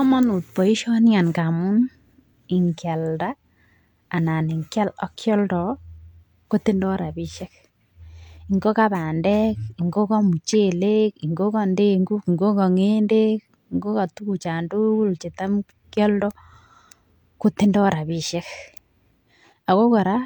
komonut boishoni agamun nkialda anan ngial ak kioldo kotindo rabishek ngo kabandek ngo kamuchelek ngo kandenguj ngo kongendek ,ngo katukuchon tukul chutam kioldo kotindo rabishek ako koraa